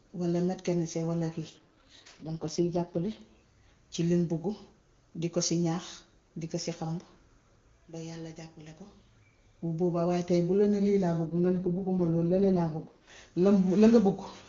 walla mekkanisee walla kii daŋ ko siy jàppale si lim buggu, di ko si ñaax, di ko si xamb ba yàlla jàppale ko. Bu boobaa waaye tay bu la nee lii laa buggu nga ne ko bugguma loolu leneen laa buggu, lam la nga buggu